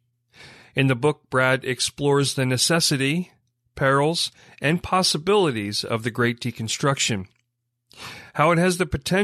In the book, Brad explores the necessity, perils, and possibilities of the Great Deconstruction, how it has the potential